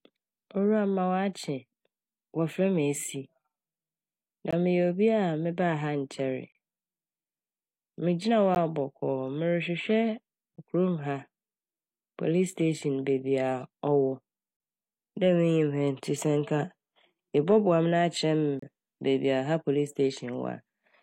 Owura mema wo akye, wɔfrɛ me Esi. Na meyɛ obi a mebaa ha nkyɛree, migyina wo a bɔkɔɔ. Merehwehwɛ kurom ha polistahyɛn beebi a ɔwɔ dɛ minnyim ha ntsi sɛ nka ɛbɔboa m' na akyerɛ m' beebi a ha polistahyɛn wɔ a